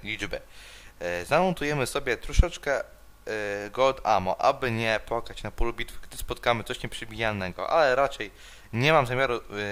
liczby. E, zamontujemy sobie troszeczkę e, gold ammo, aby nie płakać na polu bitwy, gdy spotkamy coś nieprzebijalnego, ale raczej nie mam zamiaru